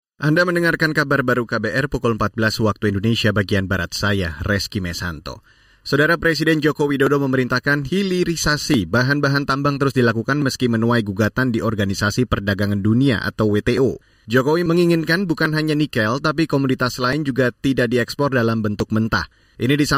Anda mendengarkan kabar baru KBR pukul 14 waktu Indonesia bagian Barat saya, Reski Mesanto. Saudara Presiden Joko Widodo memerintahkan hilirisasi bahan-bahan tambang terus dilakukan meski menuai gugatan di Organisasi Perdagangan Dunia atau WTO. Jokowi menginginkan bukan hanya nikel, tapi komoditas lain juga tidak diekspor dalam bentuk mentah. Ini